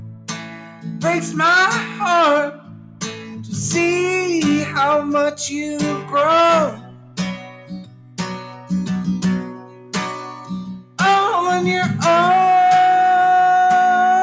breaks my heart to see how much you've grown. All on your own.